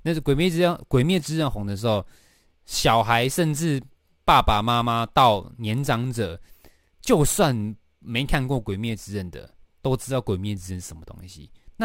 那是《鬼灭之》《刃》《鬼灭之刃》红的时候，小孩甚至爸爸妈妈到年长者，就算没看过《鬼灭之刃》的，都知道《鬼灭之刃》什么东西。那